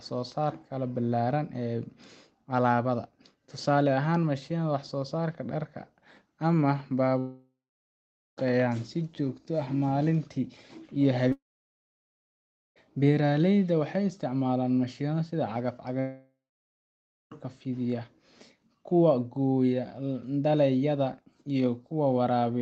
wax-soo-saarka ballaaran ee alaabada. Tusaale ahaan, mashiinnada wax-soo-saarka dharka ama baabuurta shaqeeyaan si joogto ah maalintii iyo habeenkii. Beeraleyda waxay isticmaalaan mashiinno sida cagaf-cagafyada, abuurka fidiya, kuwa gooya dalagyada, iyo kuwa waraabiya